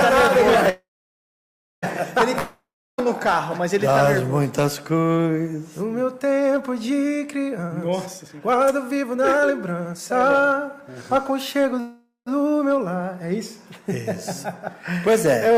Tá ele, ele no carro, mas ele Faz tá muitas coisas. No meu tempo de criança. Nossa senhora. Quando vivo na lembrança. É. Aconchego do meu lar. É isso? Isso. Pois é. Eu